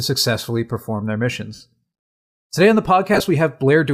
successfully perform their missions. Today on the podcast, we have Blair